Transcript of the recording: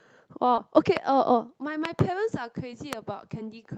!wow! okay orh orh my my parents are crazy about Candy-Crush